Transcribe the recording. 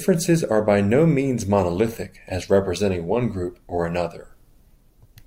differences are by no means monolithic as representing one group or another.